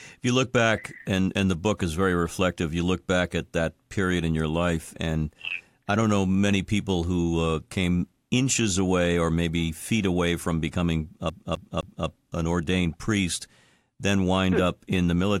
If you look back, and, and the book is very reflective, you look back at that period in your life, and I don't know many people who uh, came inches away or maybe feet away from becoming a, an ordained priest, then wind hmm. up in the